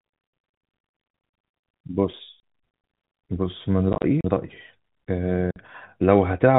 بص بص من رايي رايي آه لو هتلعب